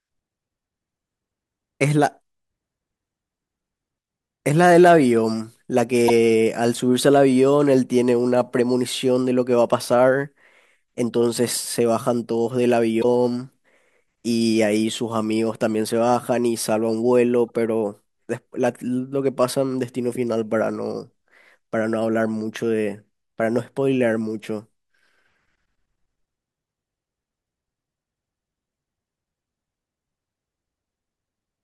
Es la, es la del avión, la que al subirse al avión él tiene una premonición de lo que va a pasar, entonces se bajan todos del avión y ahí sus amigos también se bajan y salvan vuelo, pero des- la- lo que pasa en Destino Final para no... para no hablar mucho de, para no spoilear mucho.